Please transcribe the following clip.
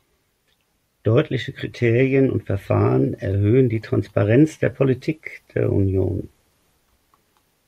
Deutliche Kriterien und Verfahren erhöhen die Transparenz der Politik der Union.